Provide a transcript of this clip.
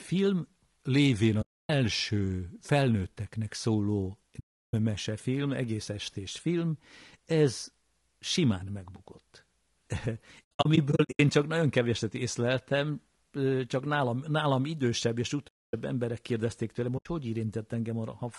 film lévén az első felnőtteknek szóló mesefilm, egész estés film, ez simán megbukott. Amiből én csak nagyon keveset észleltem, csak nálam, nálam idősebb és rutinosabb emberek kérdezték tőlem, hogy hogy érintett engem a